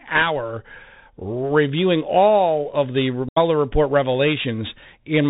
hour reviewing all of the Mueller report revelations in